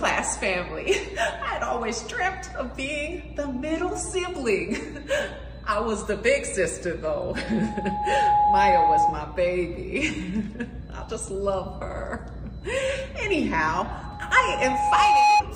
class family. I'd always dreamt of being the middle sibling. I was the big sister though. Maya was my baby. I just love her. Anyhow, I am fighting